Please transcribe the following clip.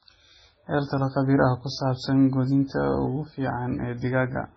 Hel talo khabiir ku saabsan quudinta ugu fiican ee digaagga.